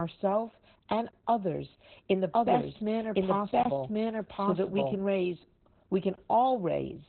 ourselves and others in the best manner possible so that we can raise we can all raise